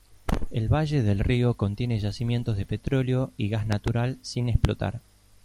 El valle del río contiene yacimientos de petróleo y gas natural sin explotar.